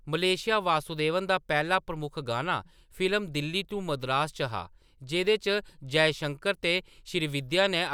Malaysia Vasudevan दा पैह्‌‌ला प्रमुख गाना फिल्म दिल्ली टू मद्रास च हा, जेह्‌‌‌दे च जयशंकर ते श्रीविद्या नै